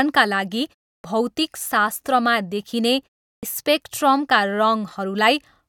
लागि भौतिकशास्त्रमा देखिने स्पेक्ट्रमका रङहरूलाई